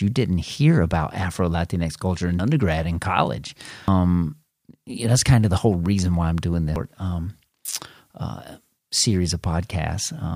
you didn't hear about Afro Latinx culture until undergrad in college. Um, yeah, that's kind of the whole reason why I'm doing this short um, uh, series of podcasts.